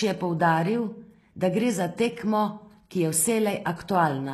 je poudaril, da gre za temo, ki je vselej aktualna.